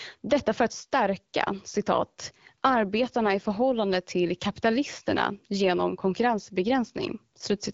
Detta för att stärka citat, arbetarna i förhållande till kapitalisterna genom konkurrensbegränsning. Slutcitat.